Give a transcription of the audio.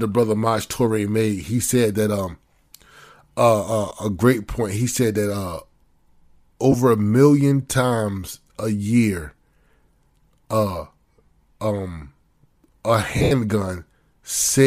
the brother Maj Toure made. He said that um. Uh, uh, a great point. He said that uh, over a million times a year, uh, um, a handgun saves